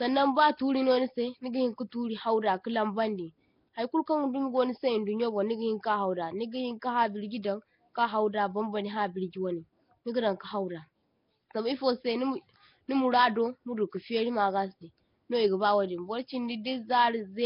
Saŋna ba turi no nise nigi hinka turi hau da ka lambaŋdi haikulkan dumi gonise idonyo bon nigi hinka hauda, nigi hinka habirji dan ka hauda bambari habirji wane, nigi daŋ ka hauda, zam ifose ni murado maduka feri magase no igaba wadin, barchindi da zara